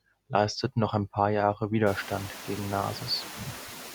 leisteten noch ein paar Jahre Widerstand gegen Narses.